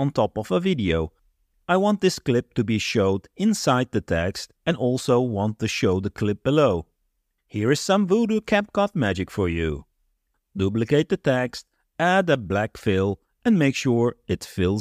on top of a video. I want this clip to be showed inside the text and also want to show the clip below. Here is some voodoo CapCut magic for you. Duplicate the text, add a black fill and make sure it fills